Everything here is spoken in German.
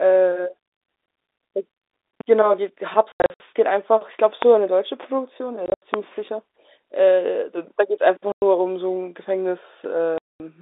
Äh, genau, geht, Hubs heißt es. Es geht einfach, ich glaube, sogar eine deutsche Produktion, ja doch ziemlich sicher. Äh, da da geht es einfach nur um so ein Gefängnisleben,